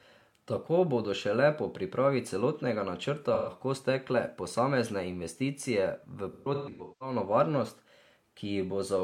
Tako bodo šele po pripravi celotnega načrta lahko stekle posamezne investicije v protipoplavno varnost, ki jih bo za